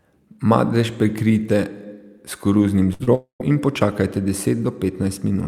Madež prekrijte s koruznim zdrobom in počakajte deset do petnajst minut.